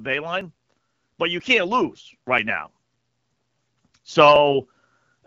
Bay line? But you can't lose right now. So